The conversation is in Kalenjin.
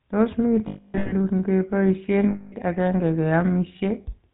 Tos miten lelut ngepoisien agenge keyamishe?